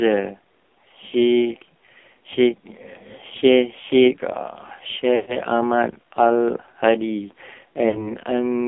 Fraser Syed Sheikh Syed Ahmad Al Hadi and Ng